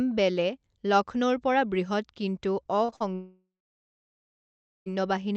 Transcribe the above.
কেম্পবেলে লক্ষ্ণৌৰ পৰা বৃহৎ কিন্তু অসংগঠিত সৈন্যবাহিনীক